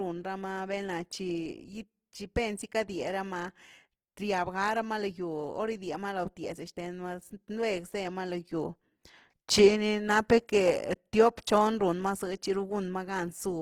run rama valna tchi pénzy cadie rama riab ga rama lo gyw hor ni gydiema lo btiez’e xten ma lueg ze ma lo gyw tchi ni nap que tiop tchon run ma zë tchi ru gun ma gan zú